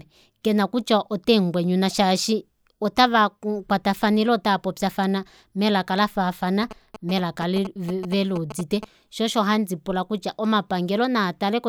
kena kutya otemungwenyuna shaashi otava kwatafana ile otava popyafana melaka lafaafana melaka veluudite shoo osho handi pula kutya omapangelo naatale